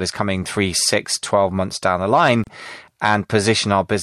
is coming three, six, 12 months down the line and position our